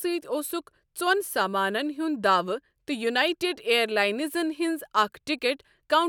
سۭتۍ اوسُکھ ژوٚن سامانَن ہُنٛد داوٕ تہٕ یونائیٹڈ ایئر لائنزَن ہٕنٛز اکھ ٹکٹ